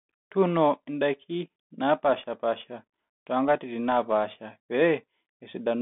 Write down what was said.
tuuno indaiki naapaashipaasha too nkatitin naapaasha pee esidanu